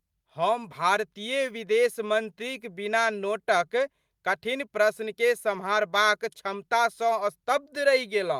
हम भारतीय विदेश मंत्रीक बिना नोटक कठिन प्रश्नकेँ सम्हारबाक क्षमतासँ स्तब्ध रहि गेलहुँ।